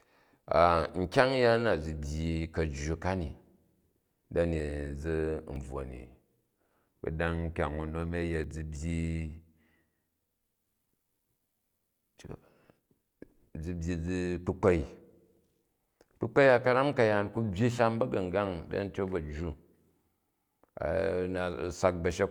nvvyang ya na zi byyi ka̱jju ka ni, dan zi bvwo ni a̱gbodang kyang nu ami a̱yet, zi byyi kpakpa̱i. Kpukpa̱i za karam kayaan ku byyi sham ba̱ga̱ngang di a̱ntyok bajju a̱ sak ba̱shekwot